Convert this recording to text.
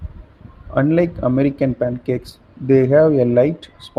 Unlike American pancakes, they have a light,